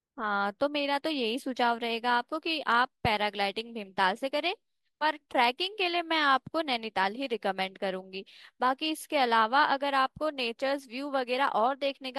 हाँ तो मेरा तो यही सुझाव रहेगा आपको कि आप पैराग्लाइडिंग भीमताल से करें पर ट्रैकिंग के लिए मैं आपको नैनीताल ही रिकमेंड करूंगी बाकी इसके अलावा अगर आपको नेचर्स व्यू वगैरह और देखने